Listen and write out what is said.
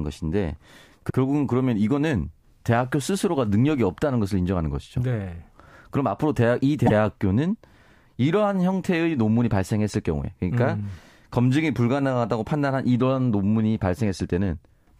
것인데, 결국은 그러면 이거는 대학교 스스로가 능력이 없다는 것을 인정하는 것이죠. 네. 그럼 앞으로 대학, 이 대학교는 이러한 형태의 논문이 발생했을 경우에, 그러니까 음. 검증이 불가능하다고 판단한 이러한 논문이 발생했을 때는